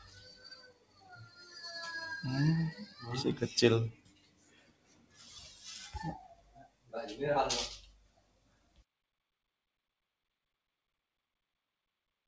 hmm, masih kecil